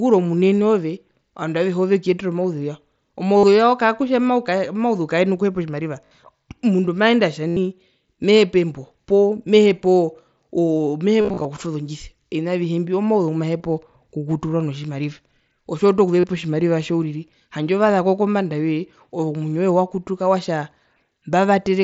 nguri omunene oove ovandu avehe vekuyetere omauzeu wao, omauzeu wao kakutja omauzeu kaena kuhepa otjimariva omundu maende atja nai mehepa embo poo mehepa oo oo mehepa okukakutwa ozondjise ovina avihe mbi omauzeu ngumaehepa o kukuturwa notjimariva, ove tjiwautu okuvepa otjimariva tjo uriri handje vazako kombanda yoye ove omwinyo woye wakutuka watja mbavatere